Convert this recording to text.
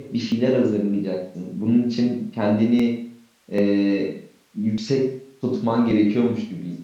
bir şeyler hazırlayacaksın. Bunun için kendini e, yüksek tutman gerekiyormuş gibi